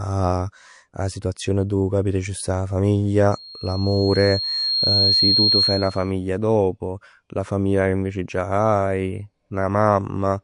'a 'a situazione addo tu tien 'a famiglia, l'amore. Si tu t' faje 'na famiglia dopo, la famiglia invece che tu già hai. 'Na mamma,